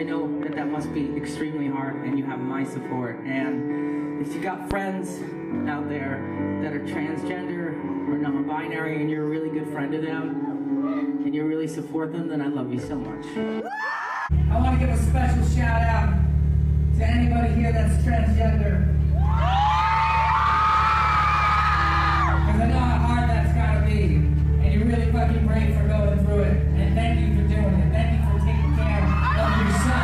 know that that must be extremely hard and you have my support. And if you got friends out there that are transgender or non-binary and you're a really good friend to them and you really support them, then I love you so much. I want to give a special